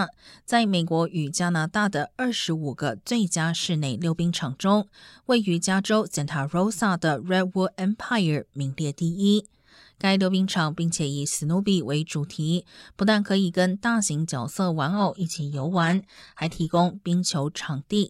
在美国与加拿大的二十五个最佳室内溜冰场中，位于加州 Santa Rosa 的 Redwood Empire 名列第一。该溜冰场并且以史努比为主题，不但可以跟大型角色玩偶一起游玩，还提供冰球场地